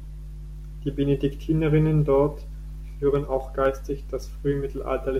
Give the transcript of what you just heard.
Die Benediktinerinnen dort führen auch geistig das frühmittelalterliche